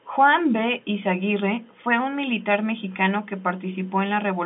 Juan B. Izaguirre fue un militar mexicano que participó en la